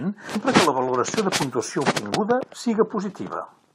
sempre que la valoració de puntuació obtinguda siga positiva.